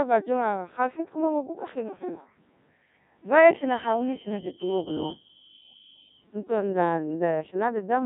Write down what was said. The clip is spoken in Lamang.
ka va dzoŋa gha ha fit həma wo guka hinu-hina gha vaye sləna ha wani sləna unda t'mona wo ŋ to nda-nda sləna dadamuŋ